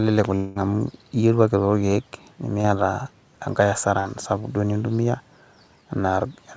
nalelek amu iyieru ake too ilkiek nimiata enkae hasara sapuk duo nintumiya enaa